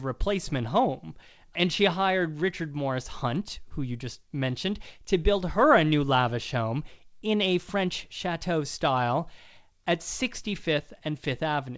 replacement home, and she hired Richard Morris Hunt, who you just mentioned, to build her a new lavish home in a French chateau style at 65th and 5th Avenue